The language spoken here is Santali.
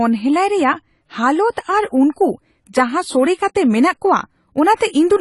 ᱚᱱᱦᱮᱞᱟ ᱨᱮᱭᱟᱜ ᱦᱟᱞᱚᱛ ᱟᱨ ᱩᱱᱠᱩ ᱡᱟᱦᱟᱸ ᱥᱚᱲᱮ ᱠᱟᱛᱮ ᱢᱮᱱᱟᱜ ᱠᱚᱣᱟ ᱚᱱᱟᱛᱮ ᱤᱧᱫᱩᱧ